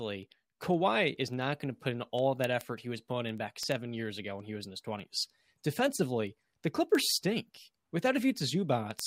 Kawhi is not going to put in all that effort he was putting in back seven years ago when he was in his 20s. Defensively, the Clippers stink. Without Ivica Zubac,